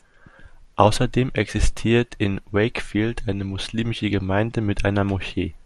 Außerdem existiert in Wakefield eine muslimische Gemeinde mit einer Moschee.